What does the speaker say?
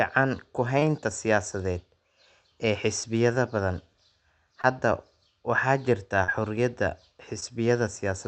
gacan ku haynta siyaasadeed ee xisbiyada badan. Hadda waxaa jirta xorriyadda xisbiyada siyaasadda.